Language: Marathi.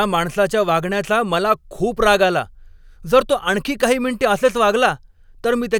माणसाच्या वागण्याचा मला खूप राग आला. जर तो आणखी काही मिनिटे असेच वागला तर मी